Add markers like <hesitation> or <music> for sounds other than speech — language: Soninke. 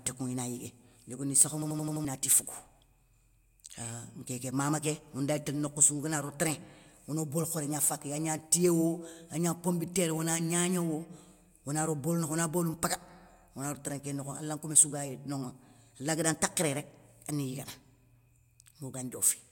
kounŋa ina yigué, yogoni sakhamo ina ti fogou, <hesitation> kha nkéké mama ké ondagni télé nokhoussou, ogana ro train, ono bolou khoré gna faka agna tiyé wo agna pombitér wo ona gnagna, ona ro bolou nokho, ona bolou mpaga, ona ro train ké nokho, ala nkomé sougayéy nonŋa, ala gada ntakhé réy rek, ana yigana moga ndiofé.